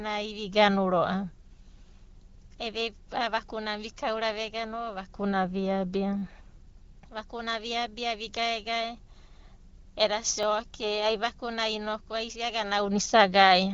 a'a vakuna vikaura vegana o vakuna viabia. Vakuna viabia viagaegae, auna arunani visi'o vina'edio vinau. Edasia okei ai vakuna inoku ia agana auna isa gaia.